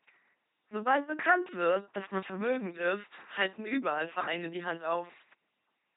Sobald bekannt wird, dass man vermögend ist, halten überall Vereine die Hand auf.